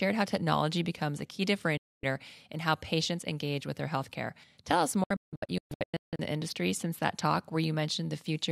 shared how technology becomes a key differentiator in how patients engage with their healthcare. Tell us more about what you have witnessed in the industry since that talk, where you mentioned the future